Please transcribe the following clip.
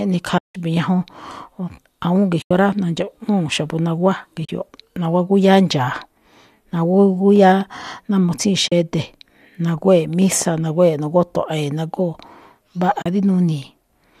eꞌne khaa xa̱bo̱ ñajun. Awúún ge̱jyoꞌ rá, nandxaꞌwúu̱n xa̱bo̱ naguwá ge̱jyoꞌ, naguwá gúyáá ndxa̱a̱, naguwá gúyáá náa mutsíin xede̱, naguwée̱ꞌ misa naguwée̱ꞌ, noguátua̱ꞌe̱e̱n, nagóo̱, mbaꞌa dí nuni̱i̱.